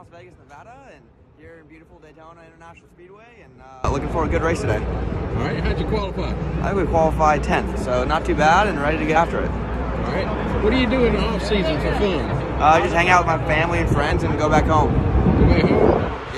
Las looking for a good race today. All right, how'd you qualify? I think we qualified 10th, so not too bad and ready to get after it. All right, what are you doing in the off-season for fun? Uh, just hang out with my family and friends and go back home.